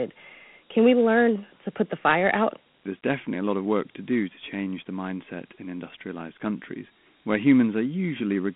can we learn to put the fire out? There's definitely a lot of work to do to change the mindset in industrialized countries where humans are usually